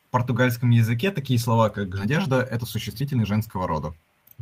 В португальском языке такие слова, как надежда, — это существительные женского рода.